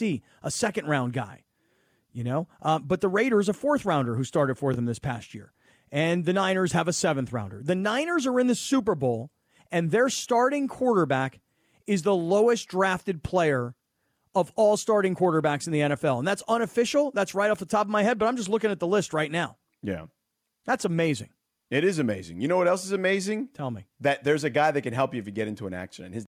a second round guy, you know, uh, but the Raiders a fourth rounder who started for them this past year, and the Niners have a seventh rounder. The Niners are in the Super Bowl, and their starting quarterback is the lowest drafted player of all starting quarterbacks in the NFL, and that's unofficial. That's right off the top of my head, but I'm just looking at the list right now. Yeah, that's amazing. It is amazing. You know what else is amazing? Tell me. That there's a guy that can help you if you get into an accident. His